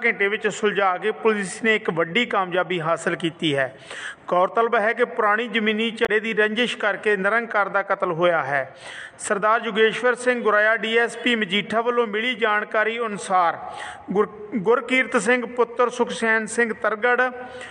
ਘੰਟੇ ਵਿੱਚ ਸੁਲਝਾ ਕੇ ਪੁਲਿਸ ਨੇ ਇੱਕ ਵੱਡੀ ਕਾਮਯਾਬੀ ਹਾਸਲ ਕੀਤੀ ਹੈ ਕੌਰਤਲਬ ਹੈ ਕਿ ਪੁਰਾਣੀ ਜ਼ਮੀਨੀ ਝਗੜੇ ਦੀ ਰੰਜਿਸ਼ ਕਰਕੇ ਨਰੰਕਾਰ ਦਾ ਕਤਲ ਹੋਇਆ ਹੈ ਸਰਦਾਰ ਜੁਗੇਸ਼ਵਰ ਸਿੰਘ ਗੁਰਾਇਆ ਡੀਐਸਪੀ ਮਜੀਠਾ ਵੱਲੋਂ ਮਿਲੀ ਜਾਣਕਾਰੀ ਅਨੁਸਾਰ ਗੁਰਕੀਰਤ ਸਿੰਘ ਪੁੱਤਰ ਸੁਖਸ਼ੈਨ ਸਿੰਘ ਤਰਗੜ